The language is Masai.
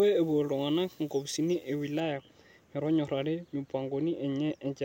epuo ltung'ana nkopisini e wilaya metonyorrari mupangoni enye e